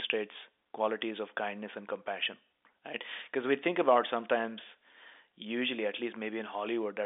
demonstrates qualities of kindness and compassion, right? Because we think about sometimes, usually at least maybe in Hollywood, that